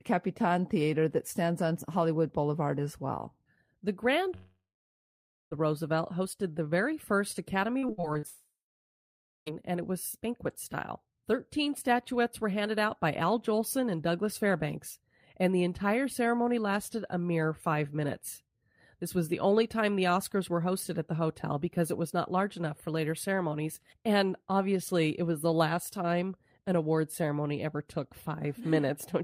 Capitan Theater that stands on Hollywood Boulevard as well. The Grand the Roosevelt hosted the very first Academy Awards and it was banquet style. Thirteen statuettes were handed out by Al Jolson and Douglas Fairbanks, and the entire ceremony lasted a mere five minutes. This was the only time the Oscars were hosted at the hotel because it was not large enough for later ceremonies, and obviously it was the last time an award ceremony ever took five minutes. Don't